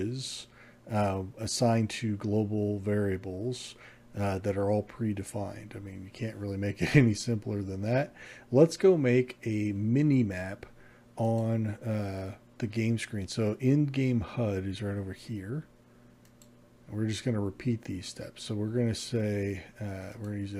uh, assigned to global variables uh, that are all predefined. I mean, you can't really make it any simpler than that. Let's go make a mini map on uh, the game screen. So in-game HUD is right over here. We're just going to repeat these steps. So we're going to say, uh, we're going to